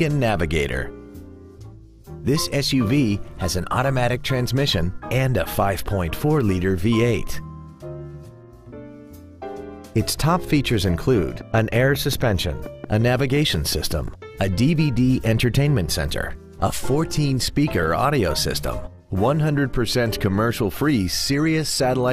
Navigator. This SUV has an automatic transmission and a 5.4-liter V8. Its top features include an air suspension, a navigation system, a DVD entertainment center, a 14-speaker audio system, 100% commercial-free Sirius satellite